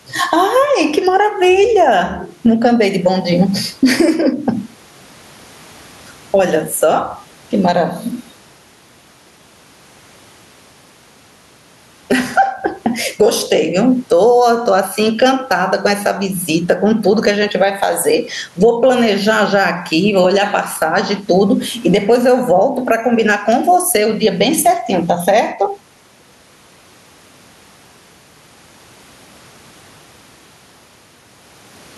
Ai, que maravilha! Nunca andei de bondinho. Olha só, que maravilha. Gostei, viu? Tô, tô assim encantada com essa visita, com tudo que a gente vai fazer. Vou planejar já aqui, vou olhar passagem e tudo, e depois eu volto para combinar com você o dia bem certinho, tá certo?